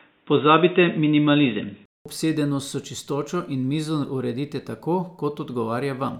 Pozabite minimalizem, obsedenost s čistočo in mizo uredite tako, kot odgovarja vam.